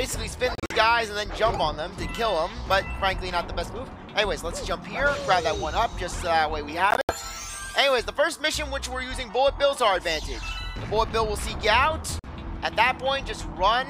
basically spin these guys and then jump on them to kill them, but frankly not the best move. Anyways, let's jump here, grab that one up, just so that way we have it. Anyways, the first mission, which we're using bullet bills, our advantage. The bullet bill will seek you out. At that point, just run